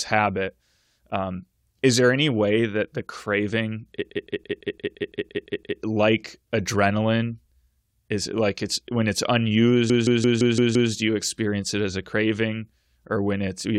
habit um, is there any way that the craving like adrenaline is like it's when it's unused you experience it as a craving or when it's you